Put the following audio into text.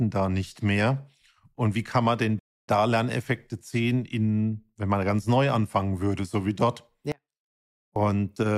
denn da nicht mehr und wie kann man denn da Lerneffekte ziehen, in, wenn man ganz neu anfangen würde, so wie dort. Ja. Und